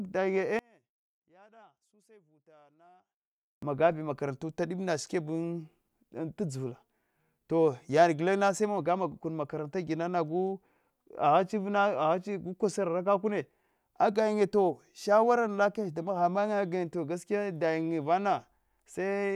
Aga dayinye e e yada susai vutana magebi makeratu tiddib nashikibun tadzivla to yada gulenye se maga maga kunta makaranta gina nagh aghach aghach mna guthksarra kakune aga dayinye to shawarana lakegh ch damghga mayin agayin ganaiya dayinna vana